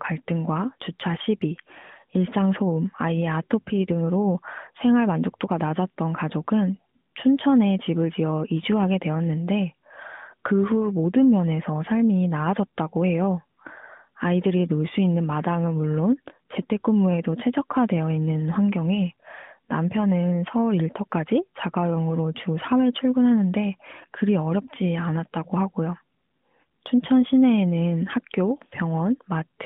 갈등과 주차 시비, 일상소음, 아이의 아토피 등으로 생활 만족도가 낮았던 가족은 춘천에 집을 지어 이주하게 되었는데 그 후 모든 면에서 삶이 나아졌다고 해요. 아이들이 놀 수 있는 마당은 물론 재택근무에도 최적화되어 있는 환경에 남편은 서울 일터까지 자가용으로 주 4회 출근하는데 그리 어렵지 않았다고 하고요. 춘천 시내에는 학교, 병원, 마트